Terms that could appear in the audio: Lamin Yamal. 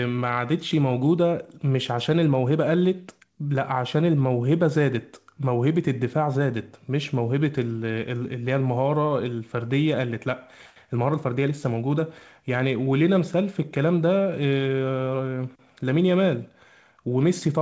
ما عادتش موجودة مش عشان الموهبة قلت لا عشان الموهبة زادت موهبة الدفاع زادت مش موهبة ال- ال- اللي هي المهارة الفردية قلت لا المهارة الفردية لسه موجودة يعني ولنا مثال في الكلام ده آه، لامين يامال وميسي